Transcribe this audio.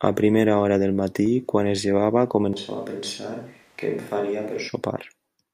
A primera hora del matí, quan es llevava, començava a pensar què em faria per sopar.